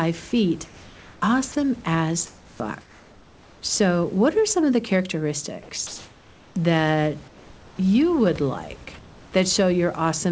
five feet awesome as fuck so what are some of the characteristics that you would like that show your awesome